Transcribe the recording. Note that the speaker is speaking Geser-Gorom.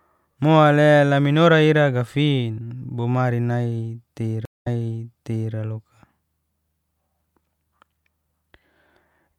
mole laminor ira gafin, bomari nai tei ira loka,